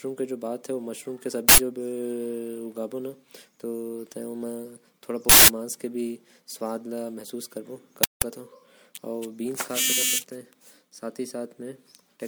स्वाद थोड़ा सा महसूस कर सकत